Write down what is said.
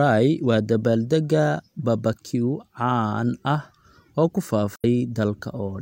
Braai waa dabbaaldegga barbecue caan ah oo ku faafay dalka oo